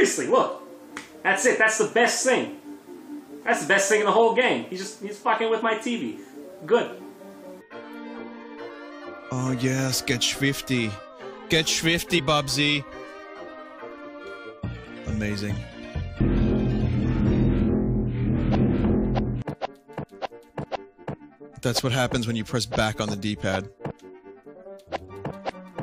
Seriously, look! That's it, that's the best thing. That's the best thing in the whole game. He's just, he's fucking with my TV. Good. Oh yes, get swifty. Get swifty, Bubsy. Amazing. That's what happens when you press back on the D-pad.